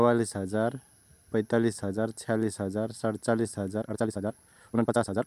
चौवालिस हजार, पैंतलिस हजार, छयालिस हजार, सणचालिस हजार, अणचालिस हजार, उननपचास हजार,